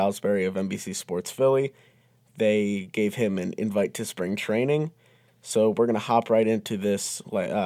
Salisbury of NBC Sports Philly, they gave him an invite to spring training. So we're gonna hop right into this, uh,